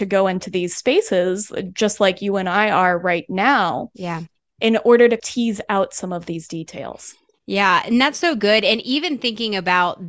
go into these spaces, just like you and I are right now. Yeah. In order to tease out some of these details. Yeah, and that's so good. And even thinking about